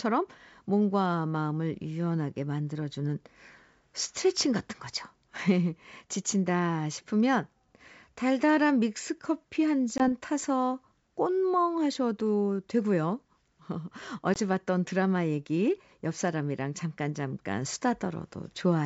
것처럼 몸과 마음을 유연하게 만들어주는 스트레칭 같은 거죠. 지친다 싶으면 달달한 믹스 커피 한 잔 타서 꽃멍 하셔도 되고요. 어제 봤던 드라마 얘기 옆 사람이랑 잠깐 잠깐 수다 떨어도